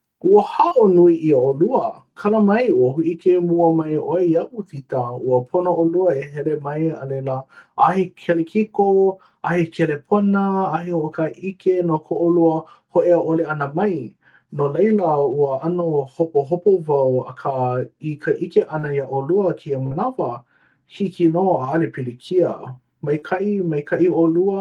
ua haʻo nui ʻia ʻolua kala mai, ua hōʻike mua mai ʻoe iaʻu, tita, ua pono ʻolua e hele mai a laila ʻaʻahe kelekiko, ʻaʻahe kelepona ʻaʻahe hoʻokaʻaʻike no ko ʻolua hōʻea ʻole ʻana mai no laila ua ʻano hopohopo wau akā i ka ʻike ʻana iā ʻolua kēia manawa, hiki nō ʻaʻale pilikia maikaʻi, maikaʻi ʻolua?